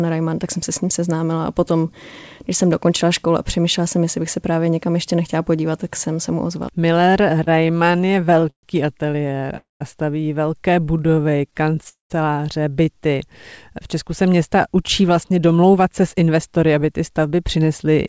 Rajman, tak jsem se s ním seznámila a potom, když jsem dokončila školu a přemýšlela jsem, jestli bych se právě někam ještě nechtěla podívat, tak jsem se mu ozvala. Miller Rajman je velký ateliér a staví velké budovy, kanceláře, byty. V Česku se města učí vlastně domlouvat se s investory, aby ty stavby přinesly